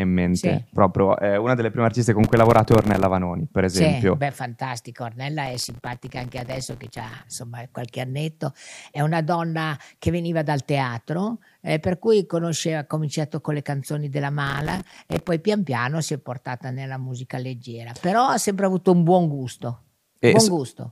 in mente. Sì. Proprio eh, una delle prime artiste con cui hai lavorato è Ornella Vanoni, per esempio. Sì, beh, fantastica. Ornella è simpatica anche adesso, che ha insomma qualche annetto. È una donna che veniva dal teatro, eh, per cui conosceva, ha cominciato con le canzoni della Mala e poi pian piano si è portata nella musica leggera. Però ha sempre avuto un buon gusto. E buon s- gusto.